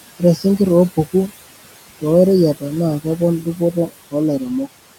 Ore singir opuku too reyiata naa kepon dupoto o lairemok.